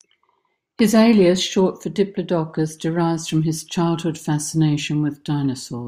His alias, short for "Diplodocus", derives from his childhood fascination with dinosaurs.